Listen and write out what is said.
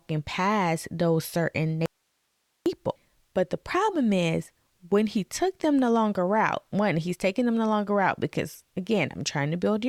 past those certain people. But the problem is, when he took them the longer route, one, he's taking them the longer route because, again, I'm trying to build